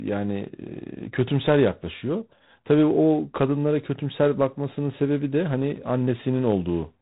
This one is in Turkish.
yani e, kötümser yaklaşıyor. Tabii o kadınlara kötümser bakmasının sebebi de hani annesinin olduğu